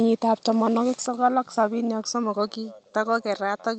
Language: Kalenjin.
Kenyitab 1973 kokito kokerat